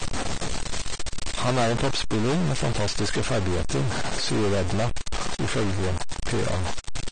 Han er en toppspiller med fantastiske ferdigheter, sier Redknapp, ifølge PA.